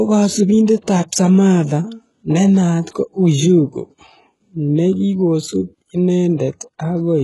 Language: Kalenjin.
kasubindetab Samatta nenaat ko 'Ujugu' ne kikosub inendet agoi